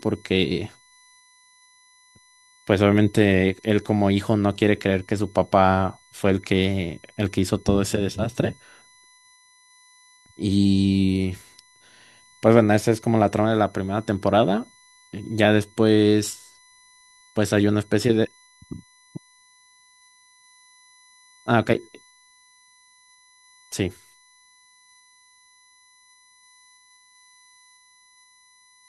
porque, pues obviamente, él como hijo no quiere creer que su papá fue el que, el que hizo todo ese desastre. Y, pues bueno, esa es como la trama de la primera temporada. Ya después, pues hay una especie de... Ah, ok, sí,